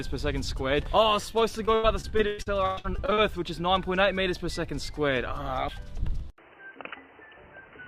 per second squared. Oh, I was supposed to go by the speed of acceleration on Earth, which is 9.8 meters per second squared. Ah.